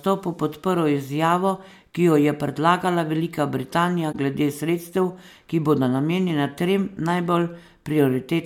nastopu podprl izjavo, ki jo je predlagala Velika Britanija glede sredstev, ki bodo namenjena trem najbolj prioritetnim